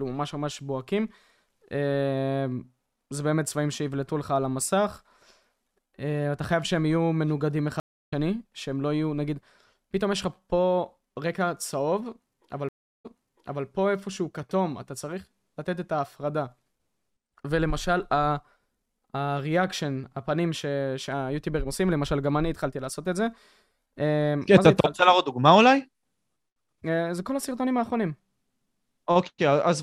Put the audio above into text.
ממש ממש בוהקים, זה באמת צבעים שיבלטו לך על המסך. Uh, אתה חייב שהם יהיו מנוגדים אחד לשני, שהם לא יהיו, נגיד, פתאום יש לך פה רקע צהוב, אבל פה איפשהו כתום, אתה צריך לתת את ההפרדה. ולמשל, הריאקשן, הפנים ש, שהיוטיוברים עושים, למשל, גם אני התחלתי לעשות את זה. אה, כן, אתה רוצה להראות דוגמה אולי? אה, זה כל הסרטונים האחרונים. אוקיי, אז